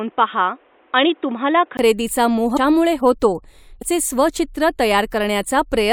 पाहा आणि तुम्हाला खरेदीचा मोह कशामुळे होतो याचे स्व चित्र तयार करण्याचा प्रयत्न